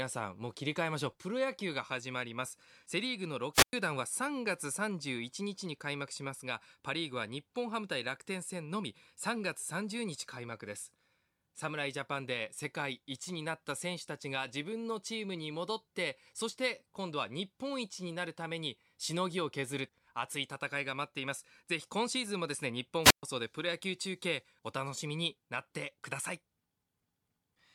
皆さん、もう切り替えましょう。プロ野球が始まります。セリーグの6球団は3月31日に開幕しますが、パリーグは日本ハム対楽天戦のみ3月30日開幕です。侍ジャパンで世界一になった選手たちが自分のチームに戻って、そして今度は日本一になるためにしのぎを削る熱い戦いが待っています。ぜひ今シーズンもですね、日本送でプロ野球中継お楽しみになってください。